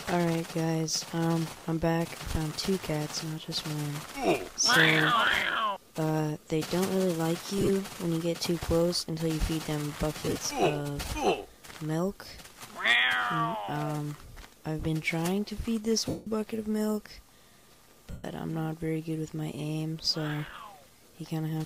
guys, um, I'm back. I found two cats, not just one. So, uh, they don't really like you when you get too close until you feed them buckets of milk. And, um, I've been trying to feed this bucket of milk, but I'm not very good with my aim, so you kind of have